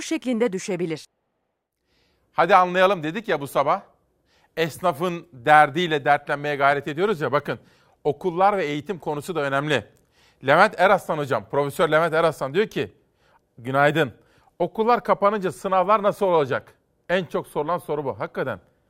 şeklinde düşebilir. Hadi anlayalım dedik ya bu sabah. Esnafın derdiyle dertlenmeye gayret ediyoruz ya bakın. Okullar ve eğitim konusu da önemli. Levent Eraslan hocam, Profesör Levent Eraslan diyor ki Günaydın. Okullar kapanınca sınavlar nasıl olacak? En çok sorulan soru bu. Hakikaten